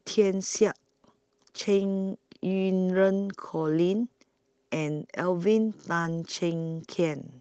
Tian Siak Cheng Colin and Alvin Tan Cheong Kheng